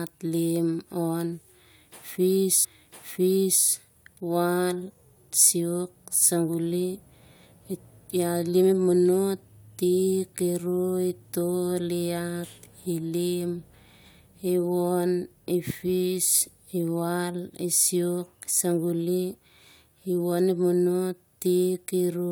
ilim, iwon. ifis. iwal. isiok. itol ep bonot. tol ep bonot ap i tik. iruh, itol, ihat, ilim, iwon, ifis, iwal, isiok. ihat ep bonot. hat ep bonot ap itik, iruh. itol, ihat. ilim, iwon, ifis. iwal. isiok, ilim ep bonot. lim ep bonot ap itik, iruh. itol, ihat. ilim. iwon ifis. iwal. isiok, iwon ep bonot. won ep bonot ap i tik, iruh,